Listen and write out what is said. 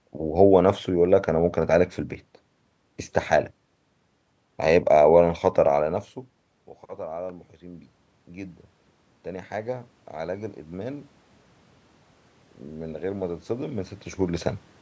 وهو نفسه يقول لك انا ممكن اتعالج في البيت استحاله هيبقى اولا خطر على نفسه وخطر على المحيطين بيه جدا تاني حاجه علاج الادمان من غير ما تتصدم من ست شهور لسنه